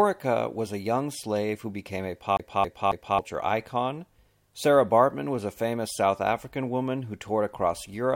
Ourika was a young slave who became a pop culture icon. Sarah Baartmann was a famous South African woman who toured across Europe,